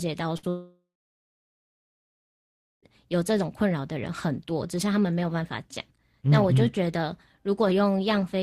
解到，说有这种困扰的人很多，只是他们没有办法讲。那我就觉得，如果用“样飞